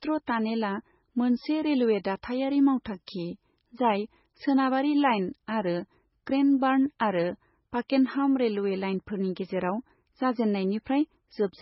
टानेला मोनसे रेलवे दाथायारि मावथांखि जाय सोनाबारि लाइन आरो क्रैनबार्न आरो पाकेनहम रेलवे लाइनफोरनि गेजेराव जाजेन्नायनिफ्राय